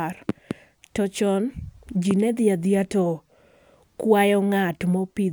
To chon ji ne dhi adhiya to kwayo ngato ma